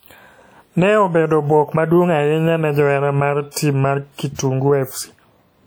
Ne obedo buok maduong ahinya ne johera mar tim mar kitingu fc.